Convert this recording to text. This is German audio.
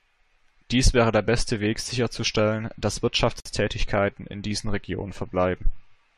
Dies wäre der beste Weg sicherzustellen, dass Wirtschaftstätigkeiten in diesen Regionen verbleiben.